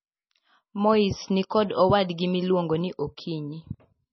Moise nikod owadgi miluongo ni Okinyi.